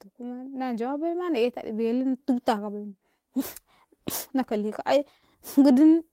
kuma nan jowabaima na e taɗu belu na tutaka baima na kaleka baima gidi